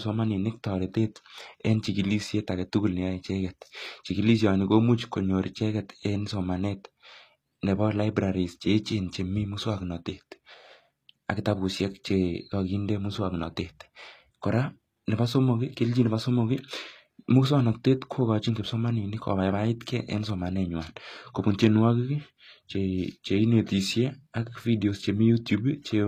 kipsomaninik toretet en chigilisiet agetugul neyoe icheget. Chigilisioni komuch konyor icheget en somanet nepo libraries cheechen chemi musuoknatet ak kitabusiek che kakinde musuoknotet, kora, nepo somok, kelchin nepo somok, musuoknotet kogochin kipsomaninik kobaibaitge en somanenywan kopun tyenwogik che inetisie ak videos chemi Youtube chepo